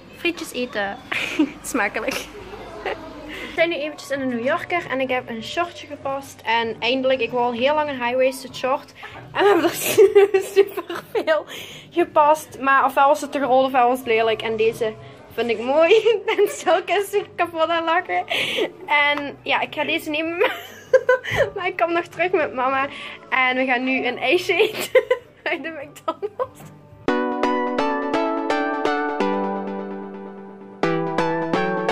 Frietjes eten. Smakelijk. We zijn nu eventjes in de New Yorker en ik heb een shortje gepast. En eindelijk, ik wil al heel lang een high-waisted short. En we hebben er super veel gepast. Maar ofwel was het te groot ofwel was het lelijk. En deze vind ik mooi. En zulke ik er kapot aan lachen. En ja, ik ga deze nemen. Maar ik kom nog terug met mama. En we gaan nu een ijsje eten bij de McDonald's.